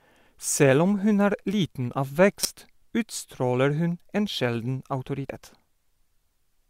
Selv om hun er liten av vekst, utstråler hun en sjelden autoritet.